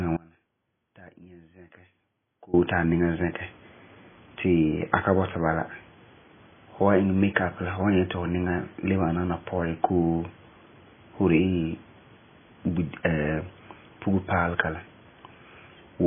koo ti a niŋa zɛkɛ ti a ka bɔta bala. Fu san iŋɛ makeup la fu wan nyɛ ti fu niŋa me le ana ŋwana pɔi koo fu de la pugepaalega la